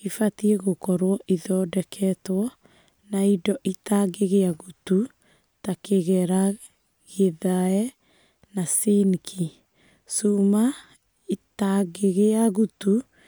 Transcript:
ibatiĩ gũkorwo ithondeketwo na indo itangĩgĩa gutu ta kĩgera gĩthae na ciniki, cuma ĩtangĩgĩa gutu